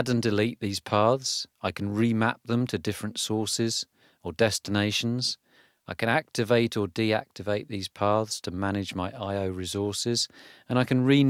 and delete these paths. I can remap them to different sources or destinations. I can activate or deactivate these paths to manage my I.O. resources, and I can rename